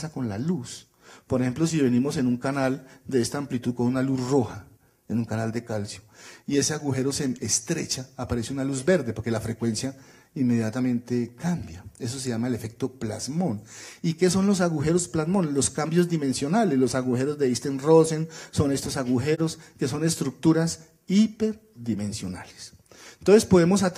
con la luz. Por ejemplo, si venimos en un canal de esta amplitud con una luz roja, en un canal de calcio, y ese agujero se estrecha, aparece una luz verde, porque la frecuencia inmediatamente cambia. Eso se llama el efecto plasmón. ¿Y qué son los agujeros plasmón? Los cambios dimensionales, los agujeros de Einstein-Rosen, son estos agujeros que son estructuras hiperdimensionales. Entonces podemos